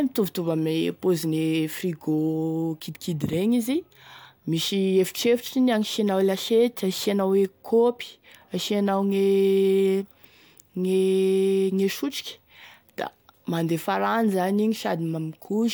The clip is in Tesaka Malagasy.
mitovitovy ame pozine frigo kidikidy regny izy misy efitrefitriny izy hagnisianao lasety hasianao e kopy asianao gne sotroky da mandefa rano zany igny sady mikosoky